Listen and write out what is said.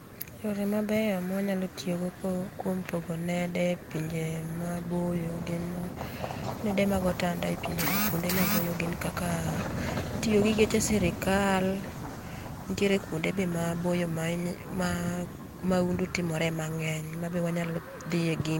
Yore mabeyo ma wanyalo tiyo go kuom pogo nede e pinje maboyo gin, nede mag otanda e kuonde maboyo gin kaka tiyo gi geche sirikal, nitiere kuonde be maboyo ma, ma maundu timore mangeny mabe wanyalo dhiye gi